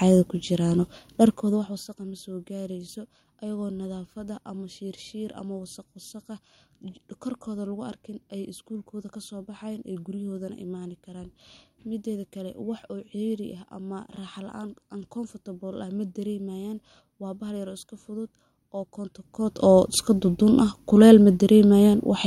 cadadha kujiran, darkotha wax wasaq eh masogareyso ayago nadafada ama shirshir ama wasaq wasaq korkotha luguarkin ay skulkodha kasobaxayan ay gurigodhana imani karan, midedha kale wax oo ciyari ah ama raxa laan uncomfortable ah madaremayan, wa bahal yar oo iskafudfudud oo iska dundun ah kulel madaremayan, wax